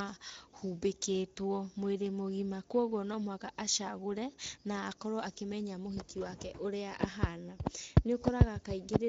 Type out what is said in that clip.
mahumbĩkĩtwo mwĩrĩ mũgima kwoguo no mũhaka acagure na akorwo akĩmenya mũhiki wake ũrĩa ahana. Nĩ ũkoraga kaingĩ